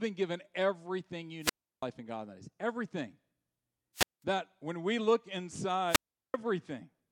been given everything you life and godliness. Everything. That when we look inside everything,